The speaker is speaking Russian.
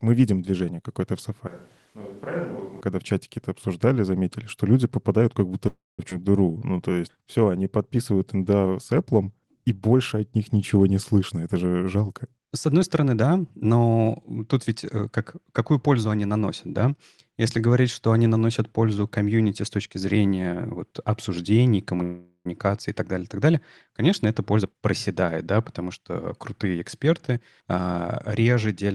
мы видим движение какое-то в Safari. Но ведь правильно, вот мы когда в чатике это обсуждали, заметили, что люди попадают как будто в черную дыру. Ну то есть все, они подписывают NDA с Apple, и больше от них ничего не слышно. Это же жалко. С одной стороны, да, но тут ведь э, как, какую пользу они наносят, да? Если говорить, что они наносят пользу комьюнити с точки зрения вот, обсуждений, коммуникации и так далее, и так далее, конечно, эта польза проседает, да, потому что крутые эксперты а, реже делятся